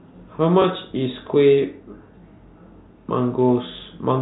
How much IS Kueh